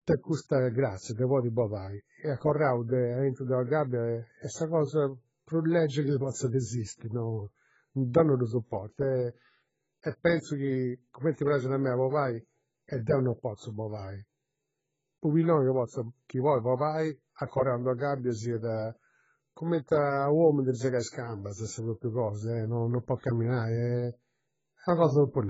Tenit custa grazia de podiri bolai. E acorrau de aintru de una gabbia est sa cosa prus legia chi potzat esistiri, no. Deu non ddu suportu e e pentzu chi cumenti praxit a mei a bolai, e deu non potzu bolai, u' pilloni chi podit bolai acorrau in d'una gabbia siat cumenti a u'omini a ddi is cambas, sa propriu cosa, e non podit camminai. Est una cosa tropu